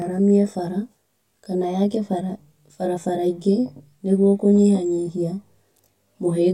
yaramie bara kana yake barabara ingĩ nĩguo kũnyihanyia mũhĩnga